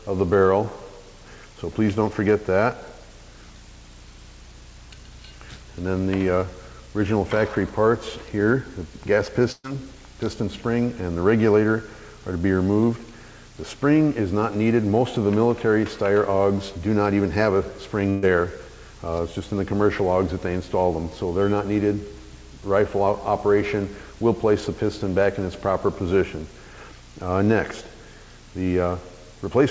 of the barrel, so please don't forget that. And then the uh, original factory parts here, the gas piston, piston spring, and the regulator are to be removed. The spring is not needed. Most of the military Steyr AUGs do not even have a spring there. Uh, it's just in the commercial AUGs that they install them. So they're not needed. Rifle operation will place the piston back in its proper position. Uh, next, the uh, replacement